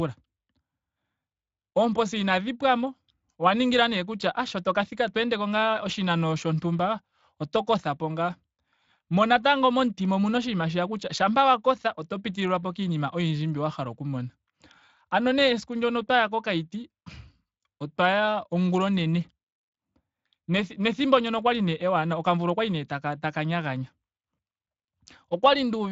Oomposi inadhi pwa mo. owa ningila nee kutya ohh sho toka thika to endeko ngaa oshinano shontumba oto kothapo ngaa. Mo natango momutima omuna oshinima shiya kutya shampa wa kotha oto pitililwapo kiinima oyindji mbi wa hala oku mona. Ano nee esiku ndyono twa ya ko kaiti. otwaya ongula onene. Nethimb nethimbo ndyoka okwali nee eewanawa. Okamvula okwali nee taka taka nyaganya. Okwali nduuvite